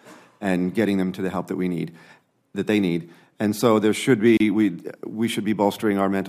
and getting them to the help that we need, that they need. And so there should be, we, we should be bolstering our mental